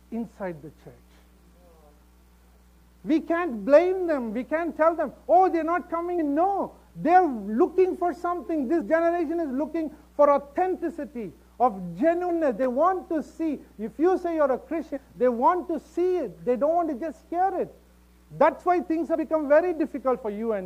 inside the church. We can't blame them. We can't tell them, oh, they're not coming in. No, they're looking for something. This generation is looking for authenticity, of genuineness. They want to see. If you say you're a Christian, they want to see it. They don't want to just hear it. That's why things have become very difficult for you and